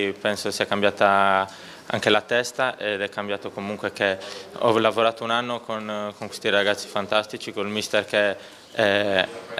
penso sia cambiata anche la testa ed è cambiato comunque che ho lavorato un anno con, con questi ragazzi fantastici, col mister che è,